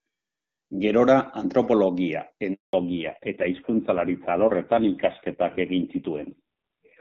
Gerora, antropologia, etnologia eta hizkuntzalaritza alorretan ikasketak egin zituen.